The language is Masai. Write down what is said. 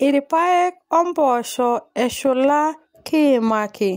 Irpaek o mpoosho eshula kiimaki.